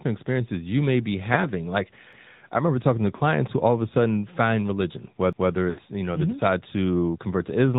experiences you may be having. Like I remember talking to clients who all of a sudden find religion, whether it's, you know, mm-hmm. they decide to convert to